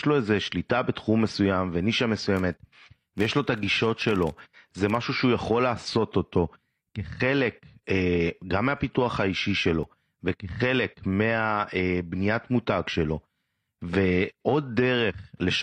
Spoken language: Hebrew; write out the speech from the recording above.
לו איזה שליטה בתחום מסוים ונישה מסוימת, ויש לו את הגישות שלו, זה משהו שהוא יכול לעשות אותו כחלק אה, גם מהפיתוח האישי שלו, וכחלק מהבניית אה, מותג שלו, ועוד דרך